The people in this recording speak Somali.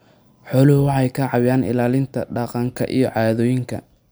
Xooluhu waxay caawiyaan ilaalinta dhaqanka iyo caadooyinka.